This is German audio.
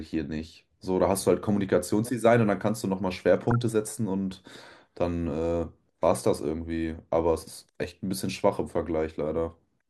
hier nicht. So, da hast du halt Kommunikationsdesign und dann kannst du nochmal Schwerpunkte setzen und dann äh, war es das irgendwie. Aber es ist echt ein bisschen schwach im Vergleich, leider.